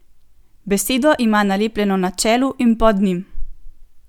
Besedo ima nalepljeno na čelu in pod njim.